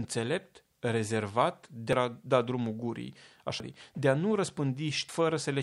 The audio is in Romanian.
înțelept rezervat, de dra, da drumul gurii, așa de a nu răspândi știri fără să le